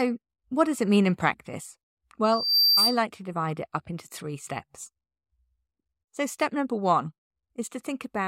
So, what does it mean in practice? Well, I like to divide it up into three steps. So, step number one is to think about